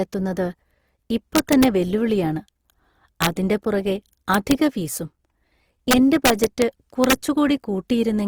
കണ്ടെത്തുന്നത് ഇപ്പൊ തന്നെ വെല്ലുവിളിയാണ്, അതിന്‍റെ പുറകെ അധിക ഫീസും. എന്‍റെ ബജറ്റ് കുറച്ചുകൂടി കൂട്ടിയിരുന്നെങ്കില്‍